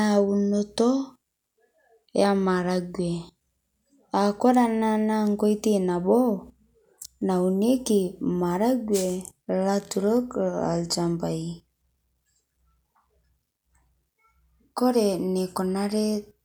naa unotoo emaragwee aakore ana naa nkoitei nabo nauneki maragwee laturok lolshampai, kore neikunari